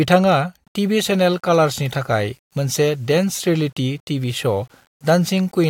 बिथाङा TV channel कालार्सनि थाखाय मोनसे dance reality TV show dancing